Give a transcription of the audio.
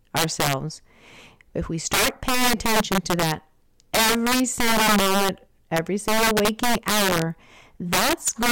ourselves. If we start paying attention to that every single moment, every single waking hour, that's going